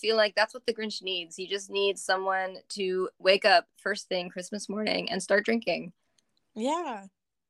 feel like that's what the Grinch needs. He just needs someone to wake up first thing Christmas morning and start drinking. Yeah.